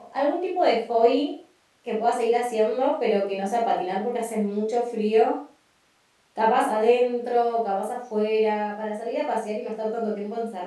algún tipo de hobby que pueda seguir haciendo, pero que no sea patinar porque hace mucho frío. Capaz adentro, capaz afuera, para salir a pasear y no estar tanto tiempo encerrada.